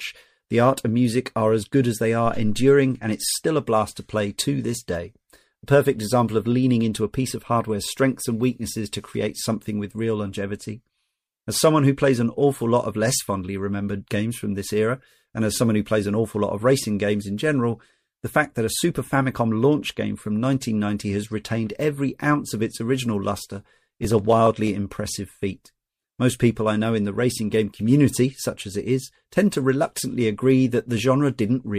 The art and music are as good as they are enduring, and it's still a blast to play to this day perfect example of leaning into a piece of hardware's strengths and weaknesses to create something with real longevity. As someone who plays an awful lot of less fondly remembered games from this era, and as someone who plays an awful lot of racing games in general, the fact that a Super Famicom launch game from 1990 has retained every ounce of its original luster is a wildly impressive feat. Most people I know in the racing game community, such as it is, tend to reluctantly agree that the genre didn't